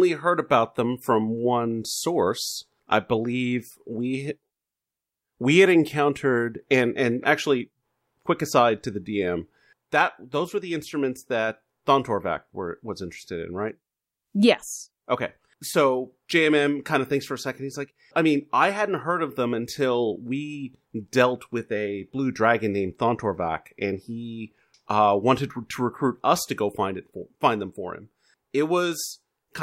heard about them from one source. I believe we we had encountered and and actually quick aside to the DM, that those were the instruments that Thontorvac were, was interested in, right? Yes. Okay. So JMM kind of thinks for a second. He's like, I mean, I hadn't heard of them until we dealt with a blue dragon named Thontorvac, and he uh, wanted to recruit us to go find it, find them for him. It was